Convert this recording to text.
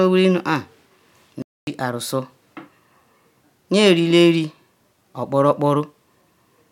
nuorowuri nupka neshi Arusu, nyerileri okporokporo